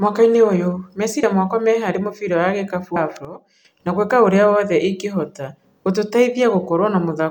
Mwakainĩ ũyũ meciria makwa me hari mũbira wa gikabu Afro na gũika ũria wothe ingihota gũtũteithia gũkorwo na mũthako